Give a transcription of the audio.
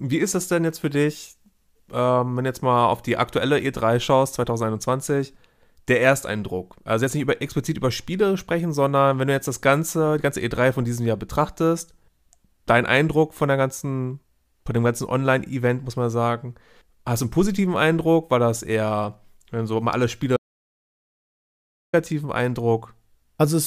wie ist es denn jetzt für dich, ähm, wenn jetzt mal auf die aktuelle E3 schaust, 2021? der Ersteindruck. Also jetzt nicht über, explizit über Spiele sprechen, sondern wenn du jetzt das ganze, die ganze E3 von diesem Jahr betrachtest, dein Eindruck von der ganzen, von dem ganzen Online-Event, muss man sagen. Hast du einen positiven Eindruck? War das eher, wenn du so mal alle Spiele negativen Eindruck? Also